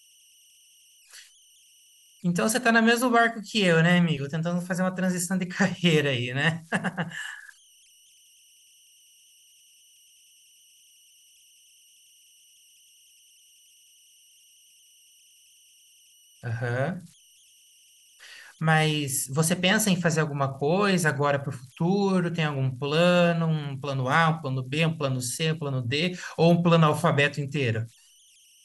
Então você tá no mesmo barco que eu, né, amigo? Tentando fazer uma transição de carreira aí, né? Aham. Mas você pensa em fazer alguma coisa agora para o futuro? Tem algum plano? Um plano A, um plano B, um plano C, um plano D? Ou um plano alfabeto inteiro?